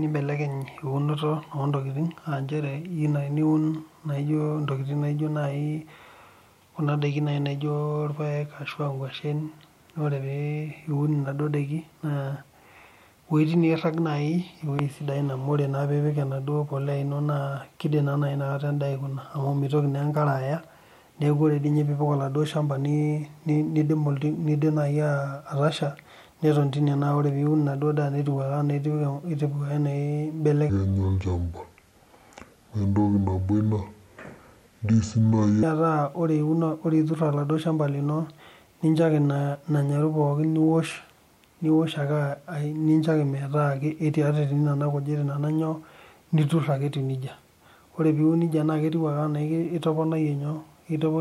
nimbelekeny eunoto ontokitin aainchere iyeu nai niun naijo intokitin naijo nai kuna ndaiki nai naijo irpaek ashu aa inkoshen, naaku ore pee iun enaduo indaiki naa wuejitin naira nai ewueji sidain amu ore naa piipik enaduo impolea inonok naa keidim nai inakata nintai kuna amu meitoki naa enkare aya nepoi dei ninye piipik eladuo ilshamba niidim nai atasha neton teine, neaku ore piun enaduo daa netiu ake enaa eitu naa eibelekenyi olchamba. Naaku entoki nabo ina ,eidim sii nai ataa ore iturr eladuo ilshamba lino nincho ake naa nanyaru pookin niwosh ake aa nincho ake metaa ketii nena nkujit naa nenyoo ,niturr ake etiuneja. Ore piun neja naa ketiu ake anaa itoponaiye nyoo, itoponika